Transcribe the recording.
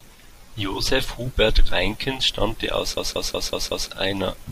Joseph Hubert Reinkens stammte aus einer